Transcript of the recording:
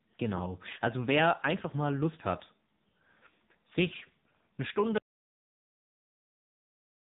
Genau. Also wer einfach mal Lust hat, sich eine Stunde,